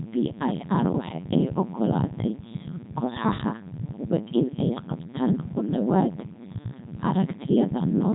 DBIR waxa ay u ogolaatay kooxaha hube in ay qabtaan ku dhawaad ??aragtiyaha nool